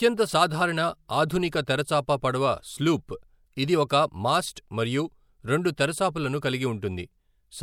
అత్యంత సాధారణ ఆధునిక తెరచాప పడవ స్లూప్, ఇది ఒక మాస్ట్ మరియు రెండు తెరచాపలను కలిగి ఉంటుంది,